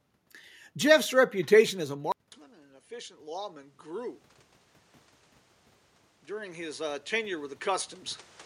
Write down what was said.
Jeff's reputation as a marksman and an efficient lawman grew during his uh, tenure with the customs.